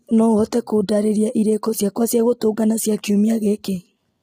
no ũhote kũndarĩria irĩko ciakwa cia gũtũngana cia kiumia gĩkĩ